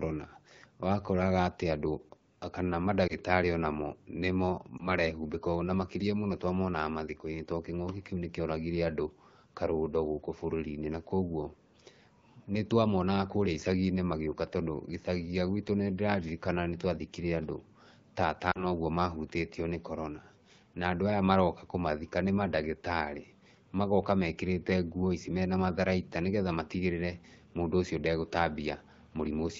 korona. Nĩ wakoraga atĩ andũ na kana mandagĩtarĩ onamo nĩmo merehumbĩka ũũ. Na makĩrĩa mũno twamonaga mathiko-inĩ tondũ kĩngũki kĩu nĩ kĩoragire andũ karũndo gũkũ bũrũri-inĩ. Na koguo nĩ twamonaga kũrĩa icagi-inĩ magĩũka tondũ gĩcagi gĩa gwitũ nĩ ndĩraririkana nĩ twathikire andũ ta atono ũguo mahutĩtio nĩ Corona. Na andũ aya maroka kũmathika nĩ mandagĩtarĩ, magoka mekĩrĩte nguo ici mena matharaita nĩgetha matigĩrĩre mũndũ ũcio ndegũtambia mũrimũ ũcio...